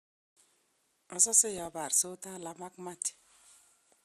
asase ya borsot Talam ak Matty